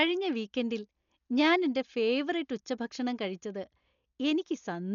കഴിഞ്ഞ വീക്കെന്‍ഡില്‍ ഞാൻ എന്‍റെ ഫേവറിറ്റ് ഉച്ചഭക്ഷണം കഴിച്ചത് എനിക്ക്